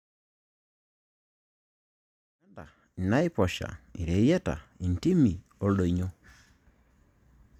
Kebore Uganda inaaiposha, ireyiata, intimi o Ildonyio.